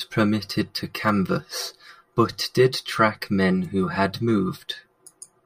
permitted to canvas but did track men who had moved.